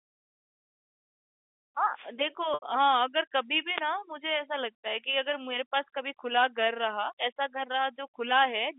हाँ देखो हाँ अगर कभी भी ना मुझे ऐसा लगता है कि अगर मेरे पास कभी खुला घर रहा ऐसा घर रहा जो खुला है